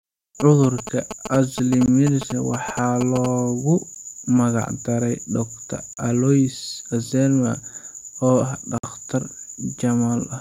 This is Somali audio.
Cudurka Alzheimers waxaa loogu magac daray Dr. Alois Alzheimer, oo ah dhakhtar Jarmal ah.